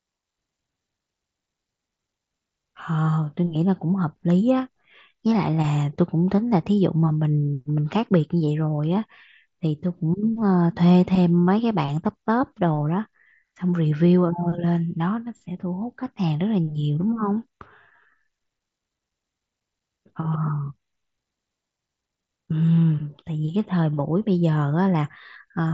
Ờ, tôi nghĩ là cũng hợp lý á. Với lại là tôi cũng tính là thí dụ mà mình mình khác biệt như vậy rồi á thì tôi cũng ờ, thuê thêm mấy cái bạn top top đồ đó xong review ờ, lên đó nó sẽ thu hút khách hàng rất là nhiều đúng không? Ờ, ừm, tại vì cái thời buổi bây giờ á là ờ,